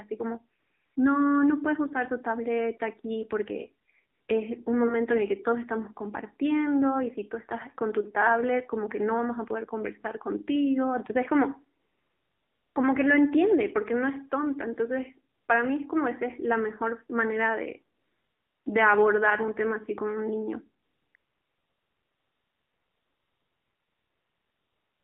así como, no, no puedes usar tu tableta aquí porque es un momento en el que todos estamos compartiendo y si tú estás con tu tablet, como que no vamos a poder conversar contigo. Entonces es como como que lo entiende, porque no es tonta. Entonces, para mí es como esa es la mejor manera de, de abordar un tema así con un niño,